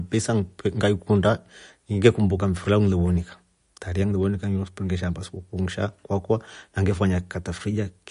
kabisa ngaikunda ngekumbuka mfiri ilya ngilewonika, tarehe ngilewonika ngeshaamba siku nsha kwakwa na ngefanya katafrija